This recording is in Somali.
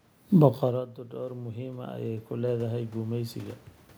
Boqoradu door muhiim ah ayay ku leedahay gumaysiga.